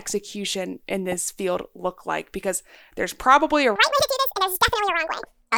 execution in this field look like? Because there's probably a right way to do this, and there's definitely a wrong way. Oh,